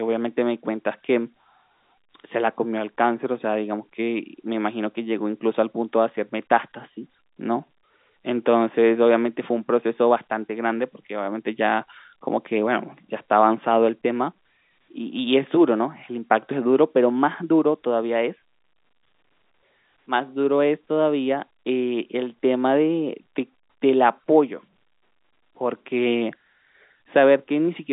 obviamente me cuentas que se la comió el cáncer, o sea, digamos que me imagino que llegó incluso al punto de hacer metástasis, ¿no? Entonces, obviamente fue un proceso bastante grande porque obviamente ya como que, bueno, ya está avanzado el tema y, y es duro, ¿no? El impacto es duro, pero más duro todavía es, más duro es todavía eh, el tema de, de- del apoyo, porque saber que ni siquiera